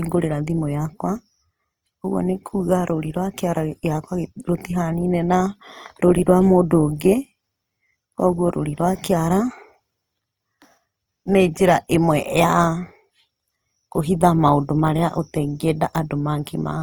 kũhingũrĩra thĩmũ yakwa, ũguo nĩ kuuga rũri rwa kĩara gĩakwa rũtihaanine na rũũri rwa mũndũ ũngĩ, koguo rũri rwa kĩara ,nĩ njira ĩmwe ya kũhitha maũndũ marĩa ũtengĩenda andũ mangĩ